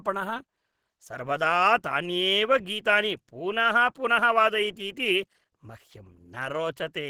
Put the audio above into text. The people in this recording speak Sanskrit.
आपणः सर्वदा तान्येव गीतानि पुनः पुनः वादयतीति मह्यं न रोचते